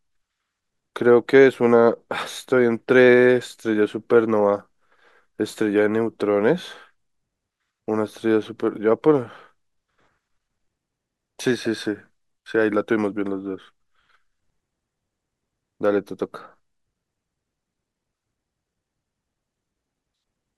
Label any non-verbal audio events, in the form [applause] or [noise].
Creo que es una, [sighs] estoy entre estrella supernova, estrella de neutrones, una estrella super, ya por, sí, sí, sí, sí, ahí la tuvimos bien los dos. Dale, te toca.